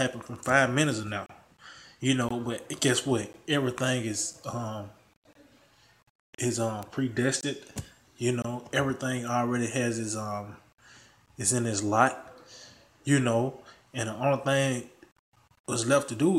happen from five minutes from now. You know, but guess what? Everything is um is um predestined. You know, everything already has its um is in its lot. You know, and the only thing was left to do